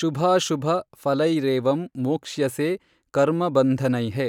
ಶುಭಾಶುಭಫಲೈರೇವಂ ಮೋಕ್ಷ್ಯಸೇ ಕರ್ಮಬನ್ಧನೈಃ।